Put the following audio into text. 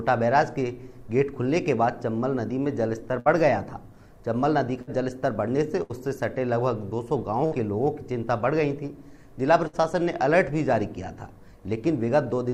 Kota barrage के gate खुलने के बाद चंबल नदी में जलस्तर बढ़ गया था चंबल नदी का जलस्तर बढ़ने से उससे सटे लगभग दो सौ के लोगों की चिंता बढ़ गई थी जिला प्रशासन ने अलर्ट भी जारी किया था लेकिन विगत दो दिन